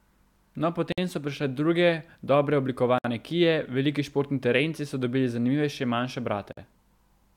No, potem so prišle druge dobro oblikovane kie, veliki športni terenci so dobili zanimivejše manjše brate.